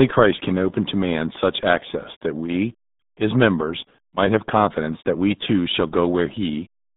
Christ can open to man such access that we, his members, might have confidence that we too shall go where he,